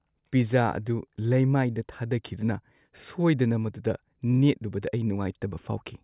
Pizza ꯑꯗꯨ ꯂꯩꯃꯥꯏꯗ ꯊꯥꯗꯈꯤꯗꯨꯅ ꯁꯣꯏꯗꯅ ꯃꯗꯨꯗ ꯅꯦꯠꯂꯨꯕꯗ ꯑꯩ ꯅꯨꯉꯥꯏꯇꯕ ꯐꯥꯎꯈꯤ꯫